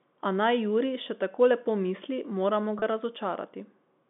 A naj Juri še tako lepo misli, moramo ga razočarati.